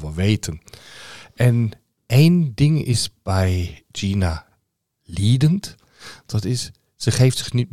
over weten. En één ding is bij Gina liedend. Dat is, ze geeft zich niet